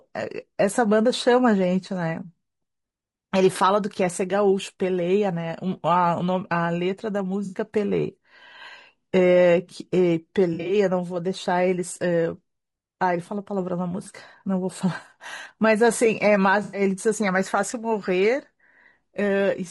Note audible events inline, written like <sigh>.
eh, essa banda chama a gente, né? Ele fala do que é ser gaúcho, peleia, né? Um- a, o nome- a letra da música é peleia. É, que, eh, peleia, não vou deixar eles. eh, Ah, ele fala palavrão na música, não vou falar. <laughs> Mas assim, é mais, ele diz assim: é mais fácil morrer eh,